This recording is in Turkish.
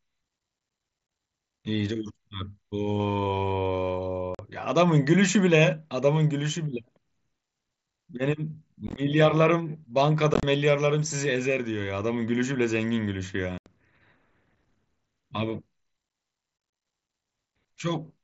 iyice uçtular. Oo. Ya adamın gülüşü bile, adamın gülüşü bile. Benim milyarlarım bankada milyarlarım sizi ezer diyor ya. Adamın gülüşü bile zengin gülüşü ya. Abi çok